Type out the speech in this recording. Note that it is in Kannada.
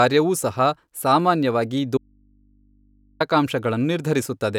ಸಹ ಸಾಮಾನ್ಯವಾಗಿ ಘಟಕಾಂಶಗಳನ್ನು ನಿರ್ಧರಿಸುತ್ತದೆ.